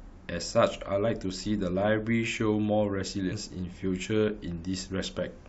as such I like to see the library show more resilience in future in this respect